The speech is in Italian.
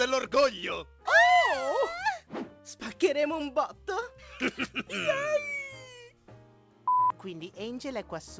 dell'orgoglio. Oh! Spaccheremo un botto? Quindi Angel è quassù.